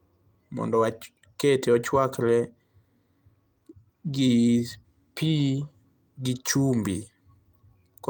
mondo wakete ochwakre gi pii gi chumbi.